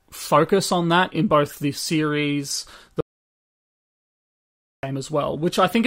focus on that in both the series, the game as well, which I think